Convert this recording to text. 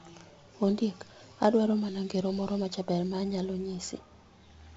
Ondiek, adwaro mana ngero moro majaber ma anyalo nyisi.